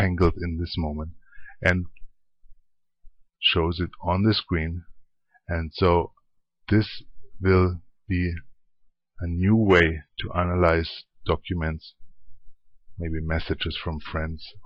entangled in this moment and shows it on the screen and so this will be a new way to analyze documents maybe messages from friends